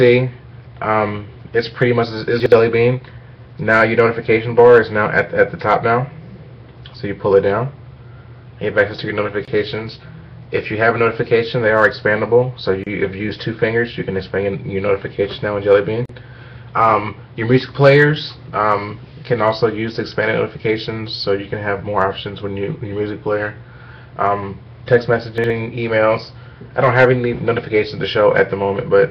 see, um, it's pretty much is Jelly Bean. Now your notification bar is now at at the top now, so you pull it down you have access to your notifications. If you have a notification, they are expandable. So you, if you use two fingers, you can expand your notification now in Jelly Bean. Um, your music players um, can also use expanded notifications, so you can have more options when you when your music player. Um, text messaging, emails. I don't have any notifications to show at the moment, but